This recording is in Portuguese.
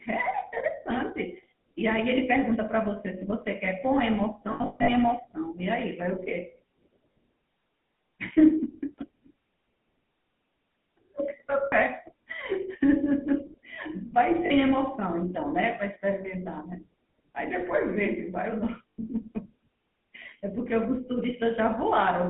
É interessante. E aí ele pergunta para você se você quer com emoção ou sem emoção. E aí, vai o quê? Tá certo. Vai sem emoção, então, né? Para experimentar, né? Aí depois vê se vai ou não. É porque alguns turistas já voaram,